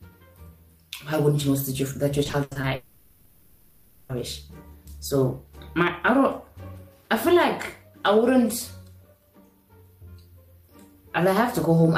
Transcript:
why wouldn't you notice your, that your child is high? rubbish. So my I don't. I feel like I wouldn't. And i have to go home